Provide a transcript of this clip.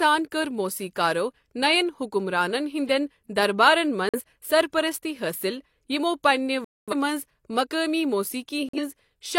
سان کٔر موسیٖقارو نیَن حُکُمرانَن ہنٛدٮ۪ن دربارَن منٛز سرپرستی حٲصِل یِمَو پننہِ منٛز مقٲمی موسیقی ہنٛز